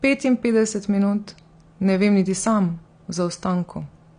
petinpetdeset minut, ne vem niti sam, v zaostanku.